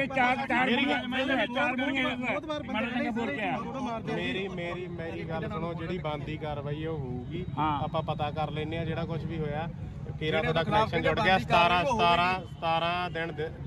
ਹਾਂ ਚਾਰ ਬਹੁਤ ਵਾਰ ਬੋਲ ਕੇ ਮੇਰੀ ਮੇਰੀ ਮੇਰੀ ਗੱਲ ਸੁਣੋ ਜਿਹੜੀ ਬੰਦੀ ਕਾਰਵਾਈ ਉਹ ਹੋਊਗੀ ਆਪਾਂ ਪਤਾ ਕਰ ਲੈਂਦੇ ਆ ਜਿਹੜਾ ਕੁਝ ਵੀ ਹੋਇਆ 13 ਤੁਹਾਡਾ ਕਨੈਕਸ਼ਨ ਜੁੜ ਗਿਆ 17 17 17 ਦਿਨ ਦੇ-